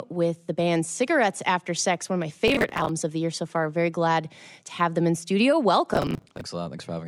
with the band Cigarettes After Sex, one of my favorite albums of the year so far. Very glad to have them in studio. Welcome. Thanks a lot. Thanks for having